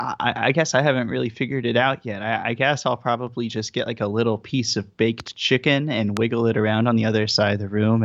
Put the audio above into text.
I, I, guess I haven't really figured it out yet. I, I, guess I'll probably just get like a little piece of baked chicken and wiggle it around on the other side of the room